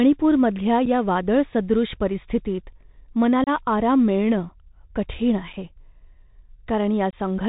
मणिपूरमधल्या या वादळसदृश परिस्थितीत मनाला आराम मिळणं कठीण आहे, कारण या